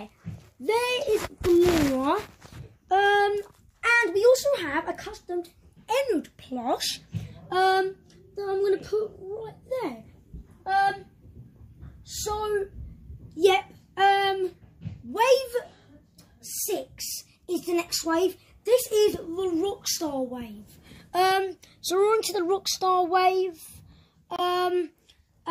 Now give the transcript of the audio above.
There is Ballora. Um, and we also have a custom Emerald plush um, that I'm going to put right there. Um, so, yep, yeah, um, wave six is the next wave. This is the Rockstar wave. Um, so we're on to the Rockstar wave. Um,